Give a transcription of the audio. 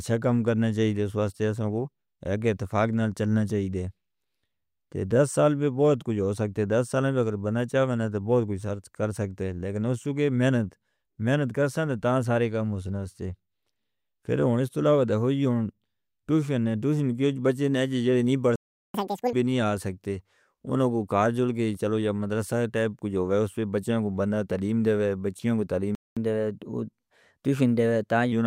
ایسا کام کرنا چاہیے دسوستے ہاں کو ایک اتفاقنال چلنا چاہیے تے دس سال بھی بہت کچھ ہو سکتے ہیں۔ دس سال میں اگر بنا چاہوے نا تے بہت کچھ سرچ کر سکتے لیکن اس سے محنت کرتے ہیں تاں سارے کام ہو سکتے ہیں۔ پھر ہون اس تو لاغے ہو جیو تیشن ہے۔ تیشن کیوں بچے نائجے جڑے نہیں پڑھ سکتے سکول بھی نہیں آ سکتے انوں کو کار جڑکے چلو یا مدرسہ ہے۔ ٹیب کچھ ہوگئے اس پہ بچوں کو بندہ تعلیم دے وے۔ بچوں کو تعلیم دے وے تیشن دے وے تاں یوں نہ